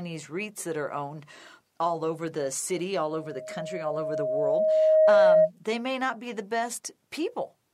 Chinese REITs that are owned all over the city, all over the country, all over the world, um, they may not be the best people.